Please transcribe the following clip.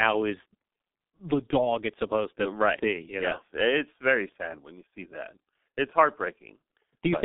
now is the dog it's supposed to right. be. You yes. know? It's very sad when you see that. It's heartbreaking. Do you but.